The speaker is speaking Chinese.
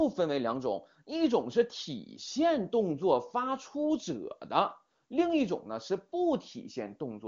分为两种，一种是体现动作发出者的。另一种呢是不体现动作